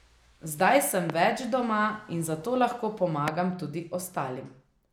Zdaj sem več doma in zato lahko pomagam tudi ostalim.